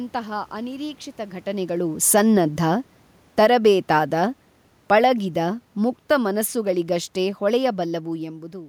ಅಂತಹ ಅನಿರೀಕ್ಷಿತ ಘಟನೆಗಳು ಸನ್ನದ್ಧ, ತರಬೇತಾದ, ಪಳಗಿದ ಮುಕ್ತ ಮನಸ್ಸುಗಳಿಗಷ್ಟೇ ಹೊಳೆಯಬಲ್ಲವು ಎಂಬುದು